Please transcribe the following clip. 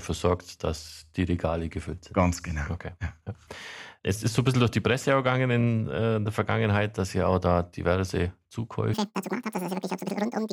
dafür sorgt, dass die Regale gefüllt sind. Ganz genau. Okay. Ja. Es ist so ein bisschen durch die Presse auch gegangen in, äh, in, der Vergangenheit, dass ihr auch da diverse Zukäufe dazu gemacht habt, also dass ihr wirklich so ein bisschen rundum